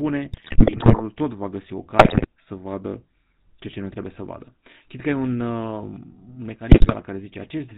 pune, minorul tot va găsi o cale să vadă ceea ce nu trebuie să vadă. Chit că e un, uh, mecanism de la care zice acest